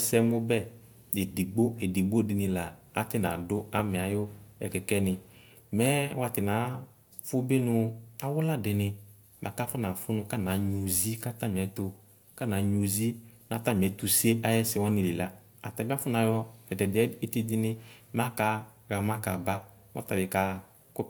ɛsɛmʋbɛ edigbo edigbo ami la atinadʋ amɛ ayʋ kʋkɛni mɛ watinafʋ bi nʋ awʋ la dini bʋakʋ afɔ nafʋ nʋ kananyʋɛ ʋzi katamiɛtu kananyʋɛ uzi katami etʋse ayɛsɛ wani li la atabi afɔ nayɔ tɛtɛdiɛ itidini makaxa makaba mɔtabi